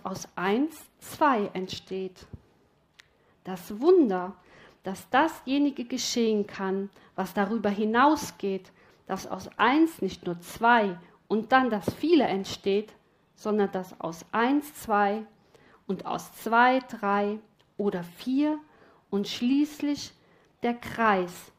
aus eins zwei entsteht. Das Wunder, dass dasjenige geschehen kann, was darüber hinausgeht, dass aus eins nicht nur zwei und dann das Viele entsteht, sondern dass aus eins zwei und aus zwei drei oder vier und schließlich der Kreis,